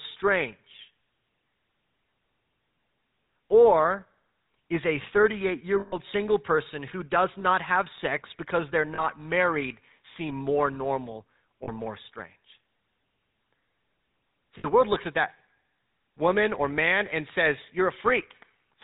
strange? Or is a 38 year old single person who does not have sex because they're not married seem more normal or more strange? See, world looks at that woman or man and says, You're a freak,